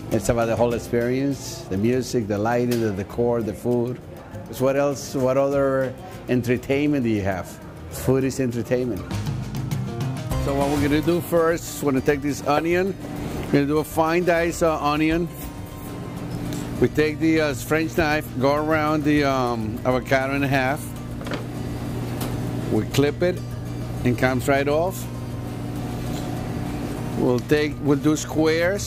It's about the whole experience, the music, the lighting, the decor, the food. So what else, what other entertainment do you have? Food is entertainment. So what we're gonna do first, we're gonna take this onion, we're gonna do a fine dice uh, onion. We take the uh, French knife, go around the um, avocado in half. We clip it, and comes right off. We'll take, we'll do squares.